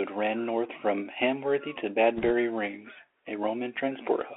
ran north from Hamworthy to Badbury Rings, a Roman transport